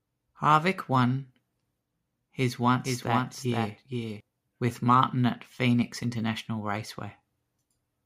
Harvick won his once that year with Martin at Phoenix International Raceway.